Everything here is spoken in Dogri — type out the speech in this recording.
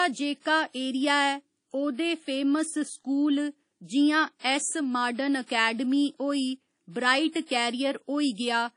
जेह्का एरिया ऐ ओह्दे फेमस स्कूल जि'यां ऐस्स मार्डनअकैडमी होई ब्राईट कैरियर होई गेआ